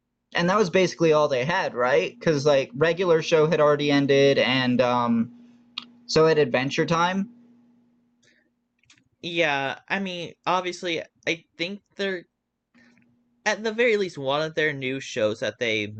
and that was basically all they had, right? Because like regular show had already ended, and um, so at Adventure Time. Yeah, I mean, obviously, I think they're at the very least one of their new shows that they